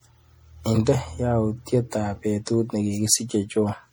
Indee yautyetap betut nikikisiche John.